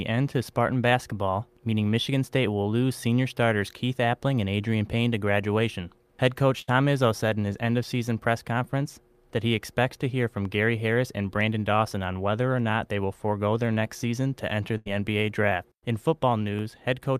end to Spartan basketball, meaning Michigan State will lose senior starters Keith Appling and Adreian Payne to graduation. Head coach Tom Izzo said in his end of season press conference that he expects to hear from Gary Harris and Branden Dawson on whether or not they will forego their next season to enter the NBA draft. In football news, head coach